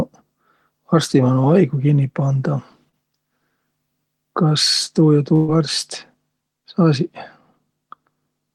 arsti mano aigu kinniq pandaq. Kas tuu ja tuu arst saasiq